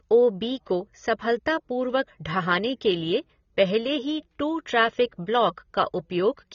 ओ B को सफलतापूर्वक ढहाने के लिए पहले ही टू ट्रैफ़िक ब्लॉक का उपयोग